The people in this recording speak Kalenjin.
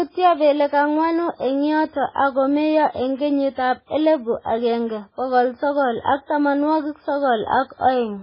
Kiibutyo belek ang'wanu eng yoto ak komeiyo eng kenyitab elebu agenge ,bokol sokol at tamanwokik sokol ak oeng